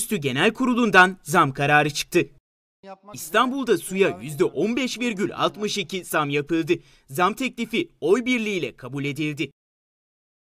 genel kurulundan zam kararı çıktı. İstanbul'da suya %15,62 zam yapıldı. Zam teklifi oy birliğiyle kabul edildi.